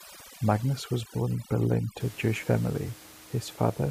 Magnus was born in Berlin to a Jewish family, his father